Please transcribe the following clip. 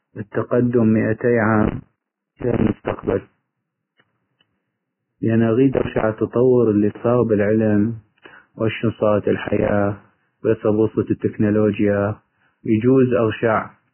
التقدم مئتي عام إلى المستقبل ، لان اغيد اغشع التطور اللي صاغ بالعلم ، واشون صاغت الحياة ويصب وصلت التكنولوجيا ، ويجوز اغشع